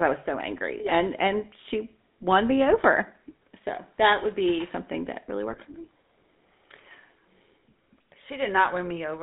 i was so angry yes. and and she won me over so that would be something that really worked for me she did not win me